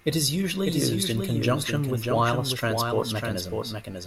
It is usually used in conjunction with wireless transport mechanisms.